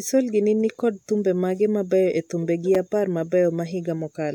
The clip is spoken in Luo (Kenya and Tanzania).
Sol gini ne nikod thumbe mage mabeyo ei thumbegi apar mabeyo ma higa mokalo